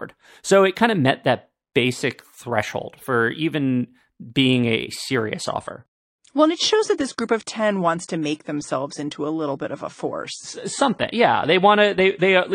So it kind of met that basic threshold for even being a serious offer. Well, and it shows that this group of 10 wants to make themselves into a little bit of a force. S- something. Yeah, they want to they they at